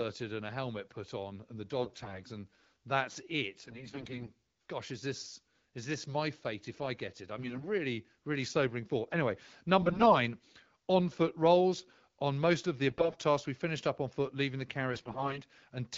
inverted and a helmet put on and the dog tags. And that's it. And he's thinking, gosh, is this. Is this my fate if I get it? I mean, a really, really sobering thought. Anyway, number nine, on foot rolls. On most of the above tasks, we finished up on foot, leaving the carriers behind. And